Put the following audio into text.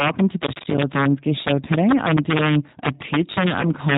welcome to the Sheila Zalinsky Show. Today, I'm doing a teaching I'm calling